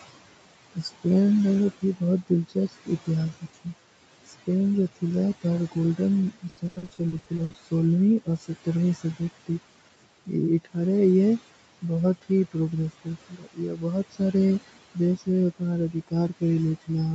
ସ୍ପେନ ଭୀ ବହୁତ ଦିଲ୍ଚେସ୍ପ ଇତିହାସ ହୈ। ସ୍ପେନ ଜୋ ଥିଲା ତାର ଗୁଲ୍ଡନ ସମଯ ଚଲୂ ଥୁଲା ସୋଲମୀ ଔର ସଟ୍ଟରମୀ ସଦୂତ ଥୀ। ଇଠାରେ ଯେ ବହୁତ ହୀ ପ୍ରୋଗ୍ରେସ କର ଥିଲା। ଯେ ବହୁତ ସାରେ ଦେଶେ ଅପନାର ଅଧିକାର କରେ ଲେ ଥିଲା। ସ୍ପେନ ଜୋ